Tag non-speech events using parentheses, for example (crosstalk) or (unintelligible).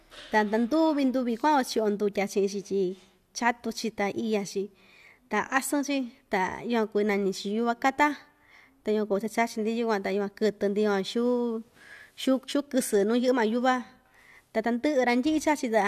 (noise) ta ta nduvi nduvi kuꞌu‑yo chiꞌi‑yo ndutya chiꞌi‑chi tyi chatu‑chi ta iya‑chi ta asɨn‑chi ta yukuan kuu nañi‑chi yuva kata ta yukuan (unintelligible) cha chachi‑ndi yukuan ta yukuan kɨtɨ‑ndi van xuu xuu xuu kɨsɨ nuu yɨꞌɨ maa yuva ta tandɨꞌɨ randɨꞌɨ chachi ta